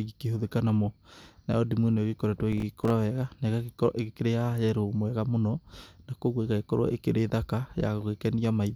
ĩkĩhũthĩka namo. Nayo ndimũ niyo igĩkoretwo ĩgĩkũra wega na ĩgagĩkorwo ĩkĩrĩ ya yerũ mwega mũno, na koguo ĩgagĩkorwo ĩkĩrĩ thaka ya gũgĩkenia maitho.